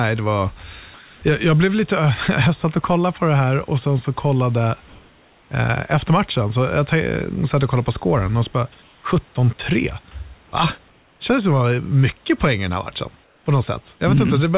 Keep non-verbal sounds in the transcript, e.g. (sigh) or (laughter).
det var... Jag, jag blev lite... (laughs) Jag satt och kollade på det här och sen så kollade eh, efter matchen. Så jag satt och kollade på scoren och så bara 17-3. Va? Känns det var mycket poäng i den här matchen på något sätt. Jag vet mm. inte, det, det,